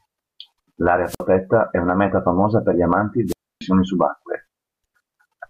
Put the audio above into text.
L'area protetta è una meta famosa per gli amanti immersioni subacquee.